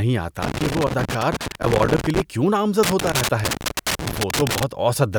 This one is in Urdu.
نہیں آتا کہ وہ اداکار ایوارڈوں کے لیے کیوں نامزد ہوتا رہتا ہے۔ وہ تو بہت اوسط